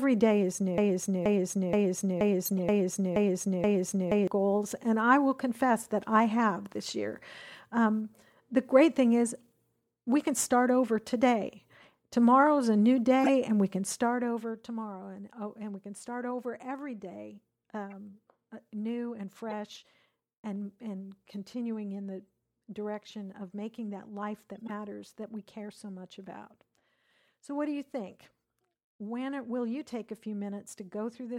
every day is new. goals, and I will confess that I have this year, um, the great thing is we can start over today tomorrow is a new day and we can start over tomorrow and oh, and we can start over every day um, uh, new and fresh and and continuing in the direction of making that life that matters that we care so much about. So what do you think? When will you take a few minutes to go through this